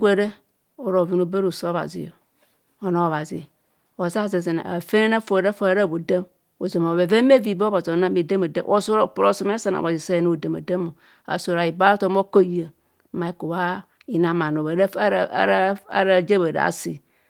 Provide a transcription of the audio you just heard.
araa ora bhoven a obe bharoso obhazi ona obhazi osu ozezena afenana fo ora fasa ara hoodam ozama bheven bheevi fasa aara habhodam opo ora osom esane obhazi sa enanv odamadam o asi ora hibaa hitom oko hiyanv mma hikibho hinang bhanoo asi